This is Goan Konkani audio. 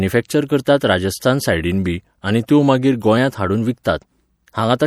मॅन्युफॅक्चर करतात राजस्थान सायडीनबी आनी त्यो मागीर गोंयांत हाडून विकतात. हांगां